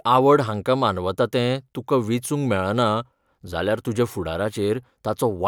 आवड हांका मानवता तें तुकां वेचूंक मेळना जाल्यार तुज्या फुडाराचेर ताचो